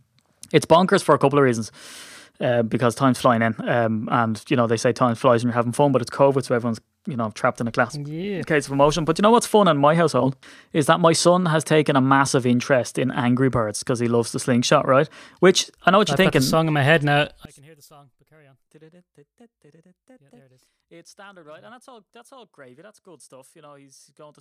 it's bonkers for a couple of reasons. Um, because time's flying in. Um, and, you know, they say time flies when you're having fun, but it's COVID, so everyone's, you know, trapped in a class yeah. case of emotion. But you know what's fun in my household is that my son has taken a massive interest in Angry Birds because he loves the slingshot, right? Which I know what I've you're thinking. song in my head now. I can hear the song, but carry on. yeah, there it is. It's standard, right? Yeah. And that's all. That's all gravy. That's good stuff. You know, he's going to